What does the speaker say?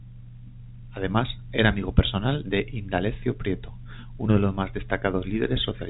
Además, era amigo personal de Indalecio Prieto, uno de los más destacados líderes